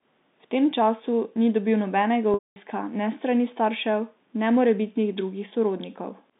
V tem času ni dobil nobenega obiska ne s strani staršev ne morebitnih drugih sorodnikov.